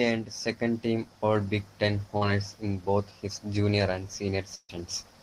earned second-team All-Big Ten honors in both his junior and senior seasons.